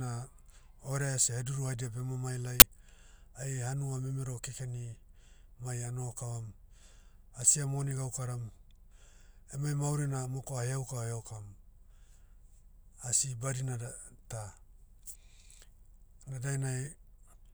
ena, orea ese heduru haidia bema mailai, ai hanua memero kekeni, mai anoho kavam, asia moni gaukaram. Emai mauri na moko aheau ka heau kam. Asi badina da- ta. Na dainai,